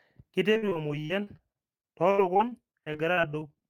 Kitereu emoyian toolukuny enkira adou